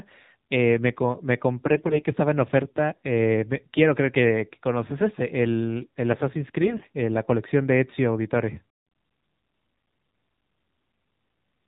eh, me, co- me compré por ahí que estaba en oferta. eh, ve- quiero creer que, que conoces este, el, el Assassin's Creed, eh, la colección de Ezio Auditore.